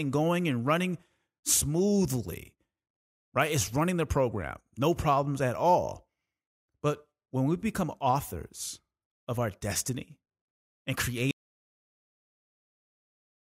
and going and running smoothly, right? It's running the program, no problems at all. But when we become authors of our destiny and creators